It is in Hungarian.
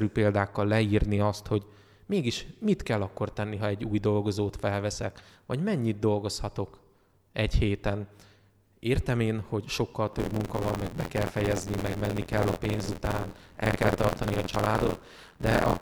példákkal leírni azt, hogy Mégis mit kell akkor tenni, ha egy új dolgozót felveszek? Vagy mennyit dolgozhatok egy héten? Értem én, hogy sokkal több munka van, meg be kell fejezni, meg menni kell a pénz után, el kell tartani a családot, de akkor